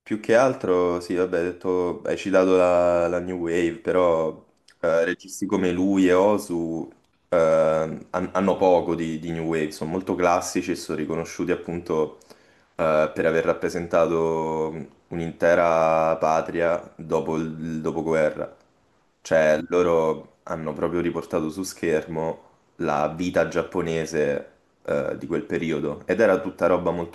più che altro, sì, vabbè, hai detto, hai citato la, la New Wave, però eh, registi come lui e Osu eh, han- hanno poco di, di New Wave, sono molto classici e sono riconosciuti appunto eh, per aver rappresentato un'intera patria dopo il il dopoguerra. Cioè, loro hanno proprio riportato su schermo la vita giapponese eh, di quel periodo ed era tutta roba molto